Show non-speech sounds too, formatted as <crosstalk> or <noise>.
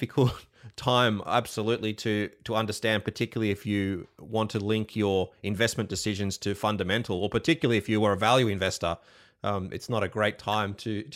difficult time, absolutely, to to understand, particularly if you want to link your investment decisions to fundamental, or particularly if you were a value investor. Um, it's not a great time to <laughs>